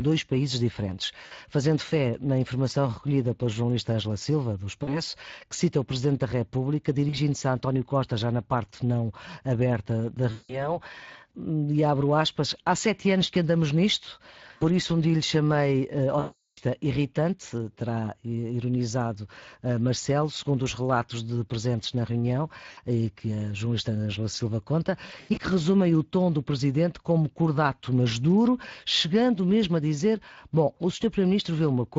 dois países diferentes. Fazendo fé na informação recolhida pela jornalista Angela Silva, do Expresso, que cita o Presidente da República, dirigindo-se a António Costa já na parte não aberta da e abro aspas, há sete anos que andamos nisto, por isso um dia lhe chamei uh, otimista irritante, terá eh, ironizado uh, Marcelo, segundo os relatos de presentes na reunião, e que a jornalista Angela Silva conta, e que resumem o tom do presidente como cordato, mas duro, chegando mesmo a dizer: Bom, o senhor Primeiro-Ministro vê uma